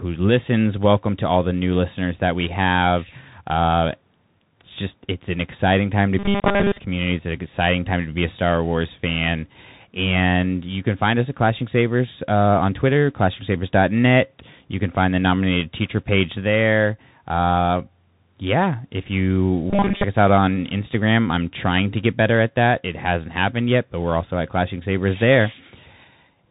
who listens welcome to all the new listeners that we have uh, it's just it's an exciting time to be a part of this community it's an exciting time to be a star wars fan and you can find us at Clashing Sabers uh, on Twitter, clashingsabers.net. You can find the nominated teacher page there. Uh, yeah, if you want to check us out on Instagram, I'm trying to get better at that. It hasn't happened yet, but we're also at Clashing Sabers there.